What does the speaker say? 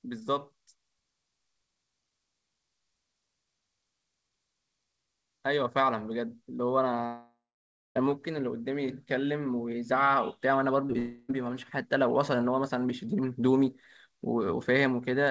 بالظبط ايوه فعلا بجد اللي هو انا ممكن اللي قدامي يتكلم ويزعق وبتاع وانا برضو ايدي جنبي ما مش حتى لو وصل ان هو مثلا بيشدني من هدومي و- وفاهم وكده